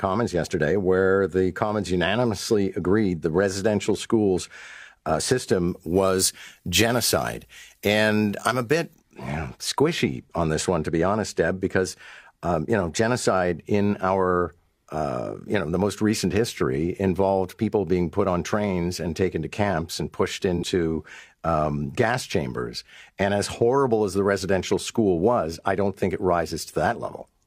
Commons yesterday where the Commons unanimously agreed the residential schools uh, system was genocide. And I'm a bit you know, squishy on this one, to be honest, Deb, because um, you know genocide in our uh, you know the most recent history involved people being put on trains and taken to camps and pushed into um, gas chambers. And as horrible as the residential school was, I don't think it rises to that level.